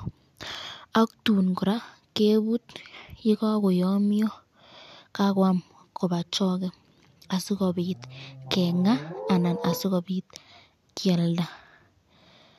ak tuun koraa kebut yegagoyomyo kagoyaam koba choge asigobiit kengaa anan asigobiit kyaalda